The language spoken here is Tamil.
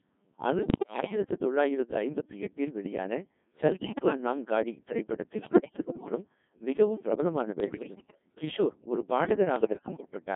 அனூப் ஆயிரத்து தொள்ளாயிரத்து ஐம்பத்து எட்டில் வெளியான சல்தீ கா நாம் காடி திரைப்படத்தில் நடித்ததன் மூலம் மிகவும் பிரபலமான வேளையில், கிஷோர் ஒரு பாடகர் ஆவதற்கு முற்பட்டார்.